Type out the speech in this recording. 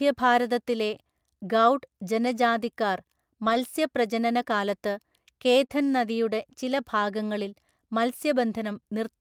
മധ്യഭാരതത്തിലെ ഗൗഡ് ജനജാതിക്കാര് മത്സ്യപ്രജനന കാലത്ത് കേഥന്‍ നദിയുടെ ചില ഭാഗങ്ങളില് മത്സ്യബന്ധനം നിര്‍ത്തി